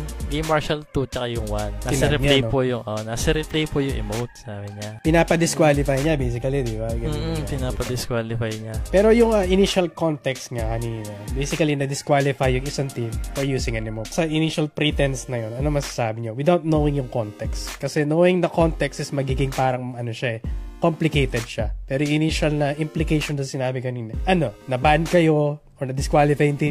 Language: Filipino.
game Marshal 2 tsaka yung 1. Nasa Tinan replay niya, no? po yung, oh, nasa replay po yung emote, sabi niya. Pinapadisqualify niya basically, di ba? Ganun, mm, pinapadisqualify niya. Pero yung uh, initial context nga kanina, basically na-disqualify yung isang team for using an emote. Sa initial pretense na yun, ano masasabi niyo? Without knowing yung context. Kasi knowing the context is magiging parang ano siya eh, complicated siya. Pero yung initial na implication na sinabi kanina, ano, na-ban kayo or na-disqualify yung team